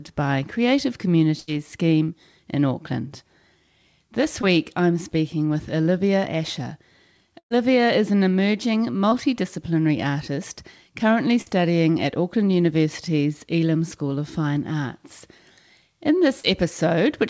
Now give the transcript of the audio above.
by Creative Communities Scheme in Auckland. This week, I'm speaking with Olivia Asher. Olivia is an emerging multidisciplinary artist currently studying at Auckland University's Elam School of Fine Arts. In this episode, which